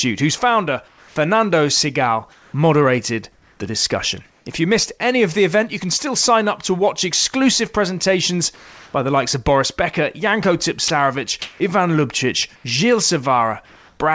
whose founder, Fernando Segal, moderated the discussion. If you missed any of the event, you can still sign up to watch exclusive presentations by the likes of Boris Becker, Janko Tipsarevic, Ivan Ljubicic, Gilles Cervara, Brad